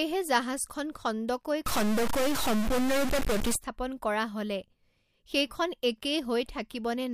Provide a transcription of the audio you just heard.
সেয়েহে জাহাজখন খণ্ডকৈ খণ্ডকৈ সম্পূৰ্ণৰূপে প্ৰতিস্থাপন কৰা হ'লে সেইখন একেই হৈ থাকিব নে